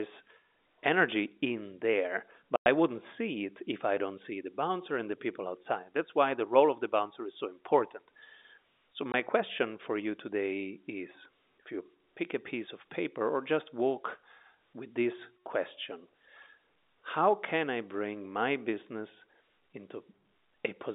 is energy in there. But I wouldn't see it if I don't see the bouncer and the people outside. That's why the role of the bouncer is so important. So, my question for you today is if you pick a piece of paper or just walk with this question how can I bring my business into a